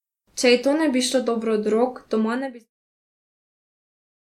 Če ji to ne bi šlo dobro od rok, doma ne bi zdržala niti pet minut.